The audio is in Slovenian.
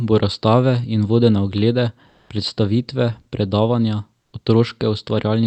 bo razstave in vodene oglede, predstavitve, predavanja, otroške ustvarjalnice,